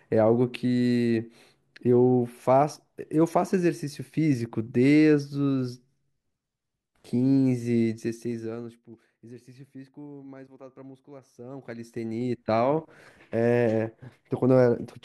É algo que eu faço, eu faço exercício físico desde os 15, 16 anos, tipo, exercício físico mais voltado pra musculação, calistenia e tal. É, então, quando eu era, então,